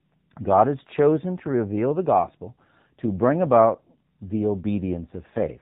God has chosen to reveal the gospel to bring about the obedience of faith.